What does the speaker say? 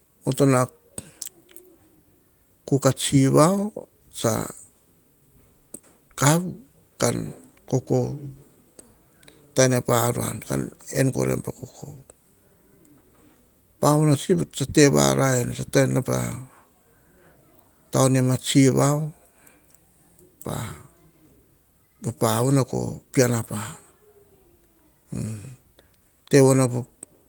Onotana kuka tsivao, kau, ka kokou ta ene pa aruon kaan en koraim pa kokou, pauna tsi votete varai. Tsa tei en pa kuka tsivao ko pauna piano pa te voena